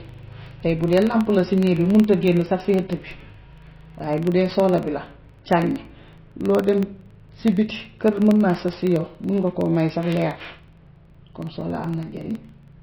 Tey bu dee làmp la si néeg bi, mun nga génn sax si hëtt bi. Waaye bu dee solar bi la charge na. Lool da, si biti, kër mën naa sës si yaw, mun nga koo may sax leer. Kon solar am na njariñ.